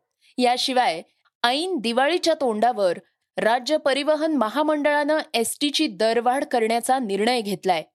आहोत याशिवाय ऐन दिवाळीच्या तोंडावर राज्य परिवहन महामंडळानं एस टीची दरवाढ करण्याचा निर्णय घेतलाय